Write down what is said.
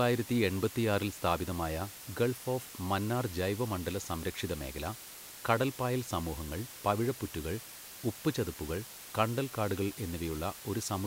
തൊള്ളായിരത്തി എൺപത്തിയാറിൽ സ്ഥാപിതമായ ഗൾഫ് ഓഫ് മന്നാർ ജൈവ മണ്ഡല സംരക്ഷിത മേഖല കടൽപ്പായൽ സമൂഹങ്ങൾ, പവിഴപ്പുറ്റുകൾ, ഉപ്പ് ചതുപ്പുകൾ, കണ്ടൽക്കാടുകൾ എന്നിവയുള്ള ഒരു